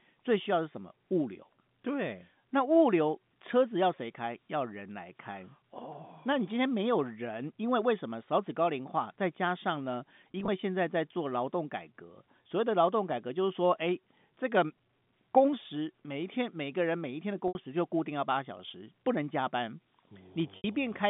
最需要是什么物流？对，那物流。车子要谁开？要人来开。哦，那你今天没有人，因为为什么？少子高龄化，再加上呢，因为现在在做劳动改革。所谓的劳动改革，就是说，哎，这个工时，每一天每个人每一天的工时就固定要八小时，不能加班。你即便开